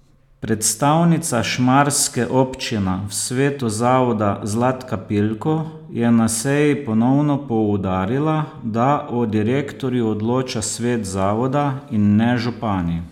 Predstavnica šmarske občina v svetu zavoda Zlatka Pilko je na seji ponovno poudarila, da o direktorju odloča svet zavoda in ne župani.